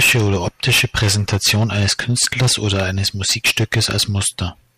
oder optische Präsentation eines Künstlers oder eines Musikstückes als Muster.